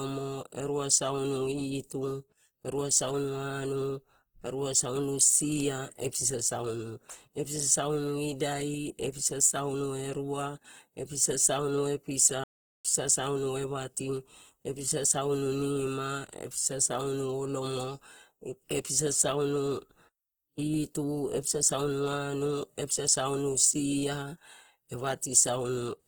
olomo, erua saunu itu, erua saunu anu, erua saunu sia, episa saunu, episa saunu idai, episa saunu erua, episa saunu episa, episa saunu evati, episa saunu nima, episa saunu olomo, episa saunu itu, episa saunu anu, episa saunu sia, evati saunu,